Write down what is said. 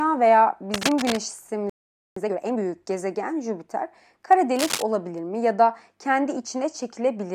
veya bizim güneş sistemimize göre en büyük gezegen Jüpiter kara delik olabilir mi ya da kendi içine çekilebilir